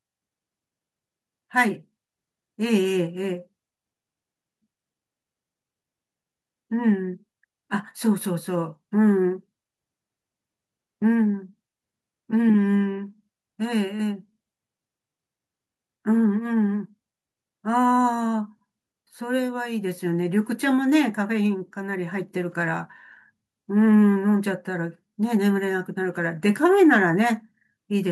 はい。ええ、ええ、ええうん。あ、そうそうそう。うん、うん。うんうん。ええ、ええ。うんうん。ああ、それはいいですよね。緑茶もね、カフェインかなり入ってるから、うん、飲んじゃったらね、眠れなくなるから、デカフェならね、いいで